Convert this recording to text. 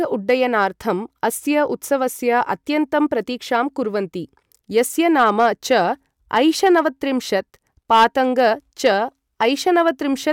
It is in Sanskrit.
उड्डयनार्थम् अस्य उत्सवस्य अत्यन्तं प्रतीक्षां कुर्वन्ति, यस्य नाम च ऐशनवत्रिंशत्, पातङ्ग च ऐशनवत्रिंशत्,